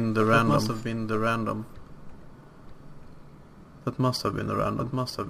That must have been the random. That must have